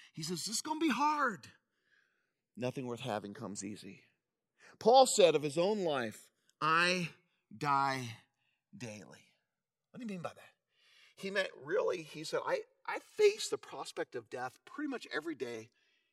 He says, this is going to be hard. Nothing worth having comes easy. Paul said of his own life, I die daily. What do you mean by that? He meant really, he said, I, I face the prospect of death pretty much every day